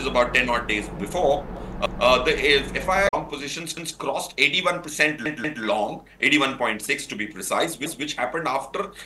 is about 10 odd days before, uh, the FII long positions crossed 81% long, 81.6 to be precise, which happened after